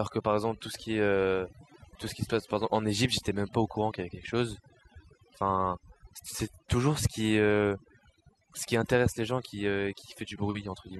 que par exemple, tout ce qui est, euh, tout ce qui se passe par exemple, en Égypte, j'étais même pas au courant qu'il y avait quelque chose. Enfin, c'est c'est toujours ce qui euh, ce qui intéresse les gens qui euh, qui fait du bruit entre